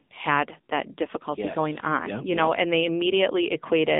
had that difficulty yes. going on? Yep, you know, yep. and they immediately equated